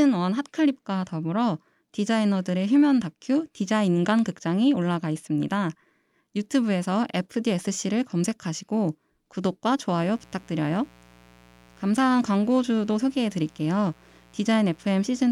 1 핫클립과 더불어 디자이너들의 휴면 다큐 디자인간 극장이 올라가 있습니다. 유튜브에서 FDSC를 검색하시고 구독과 좋아요 부탁드려요. 감사한 광고주도 소개해 드릴게요. 디자인 FM